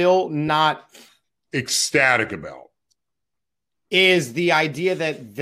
still not ecstatic about is the idea that